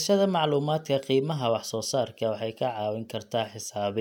Haysashada macluumaadka qiimaha wax-soo-saarka waxay kaa caawin kartaa xisaabinta.